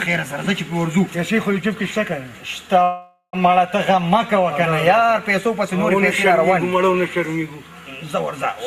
خیره سره زده چې په ورزو چې شي خو جيب کې شته کنه شته مړه ته غمه کوه کنه یار پیسو پس نور پیسې روان ګمړو نه شرمېږو زه ورځه